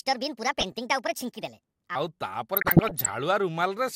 mister Bean ପୂରା ପେଣ୍ଟିଂଟା ଉପରେ ଛିଙ୍କିଦେଲେ ଆଉ ତା' ପରେ ତାଙ୍କ ଝାଳୁଆ ରୁମାଲରେ